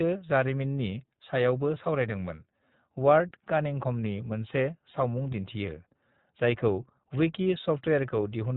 जारिमिननि सायावबो सावरायदोंमोन, वार्ड कानिंघमनि मोनसे सावमुं दिन्थियो - जायखौ विकी सफ्टवेयरखौ